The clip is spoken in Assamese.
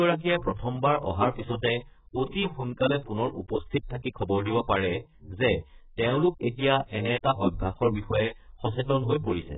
ব্যক্তিগৰাকীয়ে প্ৰথমবাৰ অহাৰ পিছতে অতি সোনকালে পুনৰ উপস্থিত থাকি খবৰ দিব পাৰে যে তেওঁলোক এতিয়া এনে এটা অভ্যাসৰ বিষয়ে সচেতন হৈ পৰিছে।